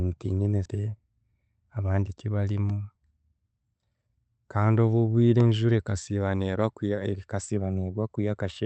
tiinyine abandi tibarimu kandi obw'obwire enjura akasiiba neerwa kwiha ekasiiba neegwa kwiha akasheeshe